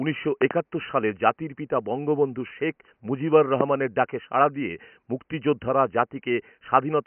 উনিশশো একাত্তর সালে জাতির পিতা বঙ্গবন্ধু শেখ মুজিবুর রহমানের ডাকে সাড়া দিয়ে মুাক্তযোদ্ধারা জাতিকে স্বাধীনতা